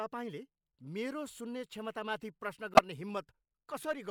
तपाईँले मेरो सुन्ने क्षमतामाथि प्रश्न गर्ने हिम्मत कसरी कसरी